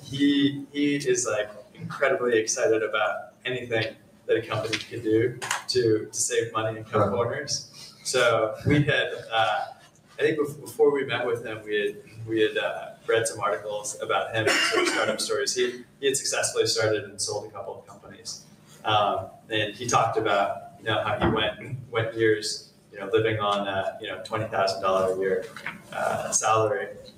he he is like incredibly excited about anything that a company can do to, to save money and cut corners. So we had, uh, I think before we met with him, we had we had uh, read some articles about him and sort of startup stories. He he had successfully started and sold a couple of companies, um, and he talked about you know how he went went years you know living on a, you know twenty thousand dollar a year uh, salary